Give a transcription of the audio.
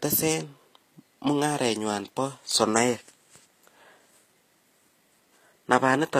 kotakotesen mungarenywan bo sonoek, nabaniton